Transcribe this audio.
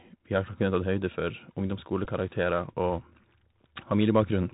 vi iallfall kunnet tatt høyde for ungdomsskolekarakterer og familiebakgrunn